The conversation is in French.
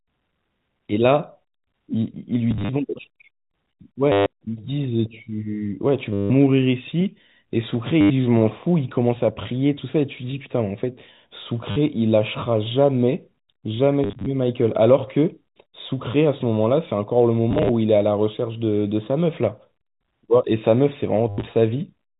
Et là, ils, ils lui disent, bon, Ouais, ils disent tu ouais, tu mourir ici et Soucré dit je m'en fous, il commence à prier tout ça et tu dis putain en fait Soucré il lâchera jamais jamais jamais Michael alors que Soucré à ce moment-là, c'est encore le moment où il est à la recherche de, de sa meuf là. Tu vois, Et sa meuf c'est vraiment toute sa vie